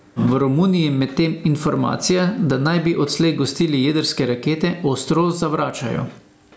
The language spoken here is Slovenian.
V Romuniji medtem informacije, da naj bi odslej gostili jedrske rakete, ostro zavračajo.